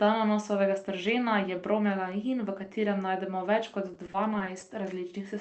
ananasovega stržena je bromelain, v katerem najdemo več kot dvanajst različnih